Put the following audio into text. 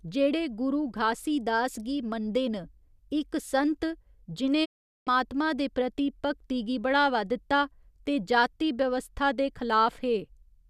जेह्ड़े गुरु घासीदास गी मनदे न, इक संत जि'नें परमातमा दे प्रति भगती गी बढ़ावा दित्ता ते जाति बवस्था दे खलाफ हे।